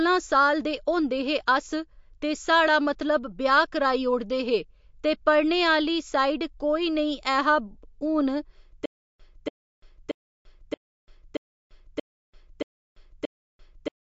साल दे होंदे हे अस ते साढ़ा मतलब ब्याह् कराई ओड़दे हे ते पढ़ने आह्‌ली साइड कोई नेईं ऐहा हुन